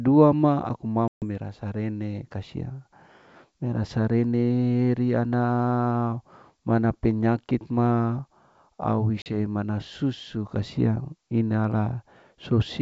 dua ma aku mama merasa rene kasiang. merasa rene riya na mana penyakit ma au hise mana susu kasiang inala